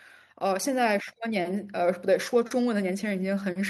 呃，现在说年呃不对，说中文的年轻人已经很少